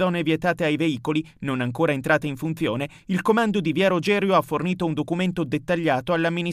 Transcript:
zone vietate ai veicoli, non ancora entrate in funzione, il comando di Via Rogerio ha fornito un documento dettagliato